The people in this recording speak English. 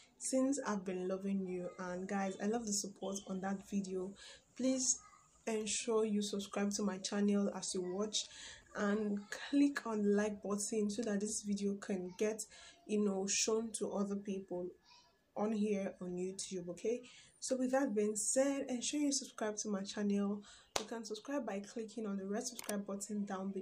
Since I've Been Loving You. And guys, I love the support on that video. Please ensure you subscribe to my channel as you watch and click on the like button so that this video can get you know shown to other people on here on youtube okay so with that being said, ensure you subscribe to my channel. You can subscribe by clicking on the red subscribe button down